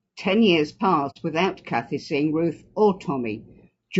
Ten years pass without Kathy seeing Ruth or Tommy,